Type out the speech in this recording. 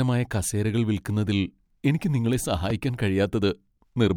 കസേരകൾ വിൽക്കുന്നതിൽ എനിക്ക് നിങ്ങളെ സഹായിക്കാൻ കഴിയാത്തത്